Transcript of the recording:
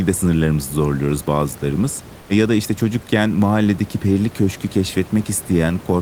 sınırlarımızı zorluyoruz bazılarımız. E, ya da işte çocukken mahalledeki perili köşkü keşfetmek isteyen, korka